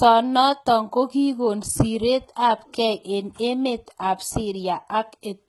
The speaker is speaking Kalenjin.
notok kokikoon siret ap kei eng emeet ap siria ak